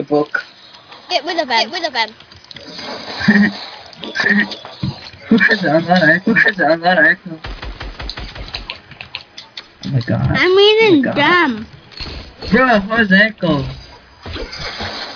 a book. Get rid of him. Get rid of him. Who has that ankle? Who has that Oh my god. I'm reading oh them. how's that ankle?